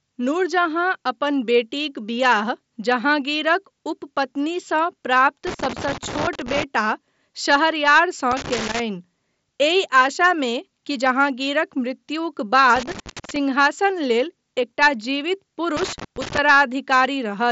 नूरजहाँ अपन बेटीक बियाह जहाँगीरक उपपत्नीसँ प्राप्त सभसँ छोट बेटा शहरयारसँ कयलनि, एहि आशामे कि जहाँगीरक मृत्युक बाद सिंहासन लेल एकटा जीवित पुरुष उत्तराधिकारी रहत।